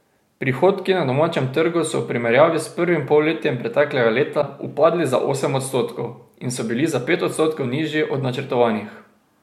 Prihodki na domačem trgu so v primerjavi s prvim polletjem preteklega leta upadli za osem odstotkov in so bili za pet odstotkov nižji od načrtovanih.